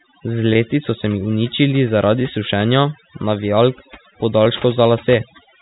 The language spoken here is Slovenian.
Z leti so se mi uničili zaradi sušenja, navijalk, podaljškov za lase.